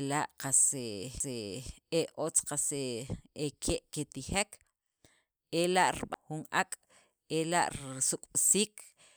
kela' qas e otz, qas e ke' ketijek, ela' jun ak', ela' risuk'b'isiik,